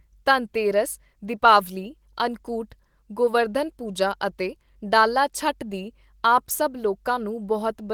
ਧਨਤੇਰਸ, ਦੀਪਾਵਲੀ, ਅੰਨਕੂਟ, ਗੋਵਰਧਨ ਪੂਜਾ ਅਤੇ ਡਾਲਾ ਛਠ ਦੀ ਆਪ ਸਭ ਲੋਕਾਂ ਨੂੰ ਬਹੁਤ